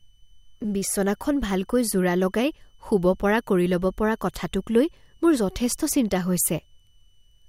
বিছনাখন ভালকৈ যোৰা লগাই শুব পৰা কৰি লব পৰা কথাটোকলৈ মোৰ যথেষ্ট চিন্তা হৈছে।